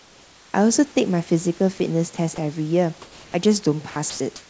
I also take my physical fitness test every year I just don't pass it